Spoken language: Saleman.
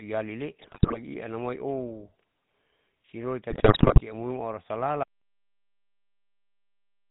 ina salile pulai ian amoi ooo sinoli tati sinoli tati aupurina irasa lalan